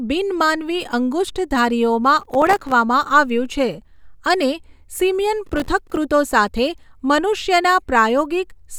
બિન માનવી અંગુષ્ઠધારીઓમાં ઓળખવામાં આવ્યું છે અને સિમિયન પૃથક્કૃતો સાથે મનુષ્યના પ્રાયોગિક